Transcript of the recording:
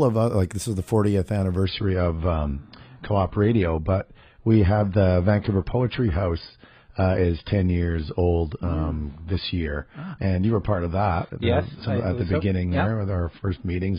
of uh, like this is the 40th anniversary of um, Co-op Radio, but we have the Vancouver Poetry House. Uh, is 10 years old mm. um, mm. this year ah. and you were part of that yes some, at the beginning so. there with our first meetings